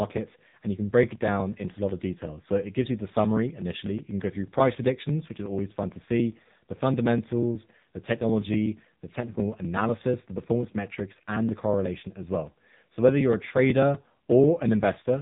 market and you can break it down into a lot of detail. So it gives you the summary initially. You can go through price predictions, which are always fun to see, the fundamentals, the technology, the technical analysis, the performance metrics, and the correlation as well. So whether you're a trader or an investor.